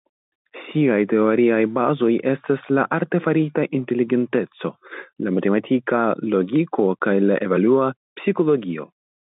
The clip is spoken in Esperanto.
Siaj teoriaj bazoj estas la artefarita inteligenteco, la matematika logiko kaj la evolua psikologio.